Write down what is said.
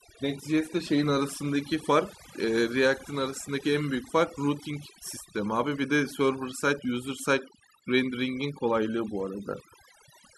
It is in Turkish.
Neticesinde şeyin arasındaki fark, e, React'in arasındaki en büyük fark routing sistemi abi. Bir de server side, user side rendering'in kolaylığı bu arada.